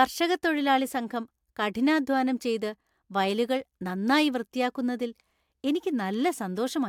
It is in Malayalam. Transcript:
കർഷകത്തൊഴിലാളി സംഘം കഠിനാധ്വാനം ചെയത് വയലുകൾ നന്നായി വൃത്തിയാക്കുന്നത്തിൽ എനിക്ക് നല്ല സന്തോഷമായി.